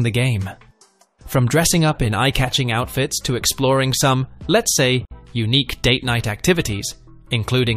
the game. From dressing up in eye-catching outfits to exploring some, let's say, unique date night activities, including